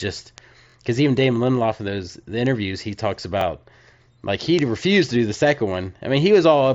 just because even Damon Lindelof in those the interviews he talks about like he refused to do the second one. I mean, he was all up